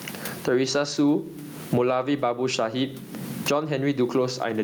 Teresa Hsu Moulavi Babu Sahib John Henry Duclos are in the